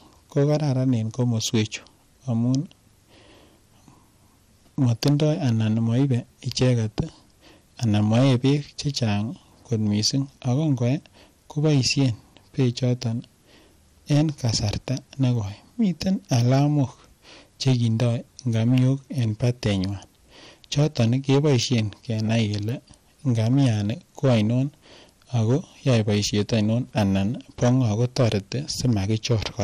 ko kararan en komoswechu amun motindoi anan moibe icheket anan moee beek chechang kot mising ak ko ngoyee koboishen bechoton en kasarta nekoi, miten alamok chekindoi ngamiok en batenywan, choton keboishen kenai kelee ngamiani ko ainon ak ko yoe boishet ainon ann bo ngo kotoreti simakichor.